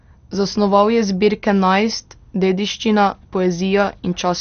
Zasnoval je zbirke Najst, Dediščina, Poezija in Čas